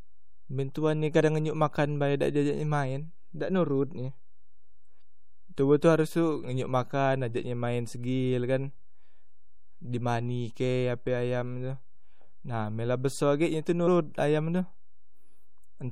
men tuan e kadang ngenjok makan bae dak di ajak e maen dak norot nye toboh tu harus tu ngenjok makan, ajak e maen segil kan, di mandi ke ape ayam tu na men la beso gek ye tu norot ayam tu,